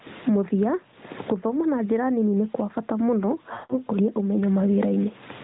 Mũthia, gũthoma na njĩra nini ni kwa bata muno gũkũria umenyo mawĩra-inĩ